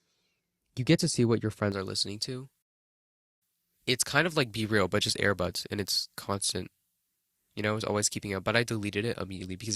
you get to see what your friends are listening to. It's kind of like BeReal, but just Airbuds, and it's constant. You know, it's always keeping up. But I deleted it immediately because it takes so